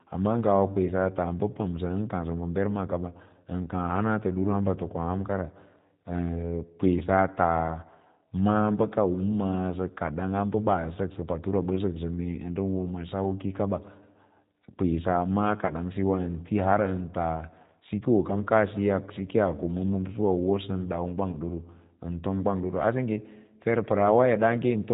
amma kwesaa ta ba pamsa an kausa ma bermo kaman an kaa hana ta duwa hanba ko ahankara kwesaa taa maa bka masa kadon a baa atura, oatura ba saksa mee ndan wo ma sauko kaba kwesaa ma’a kadan kawa wanti har a tas sikoo kama ka sik a ko mabmab suwa wosan dau gwang duru. tom gwang duru a sengge fer paraawa edaage yim